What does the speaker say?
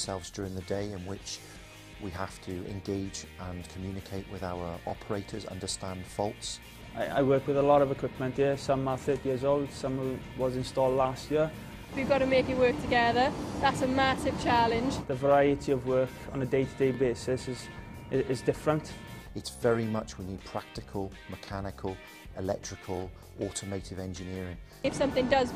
themselves during the day in which we have to engage and communicate with our operators, understand faults. I, I work with a lot of equipment here. Some are 30 years old, some was installed last year. We've got to make it work together. That's a massive challenge. The variety of work on a day-to-day -day basis is, is different. It's very much we need practical, mechanical, electrical, automotive engineering. If something does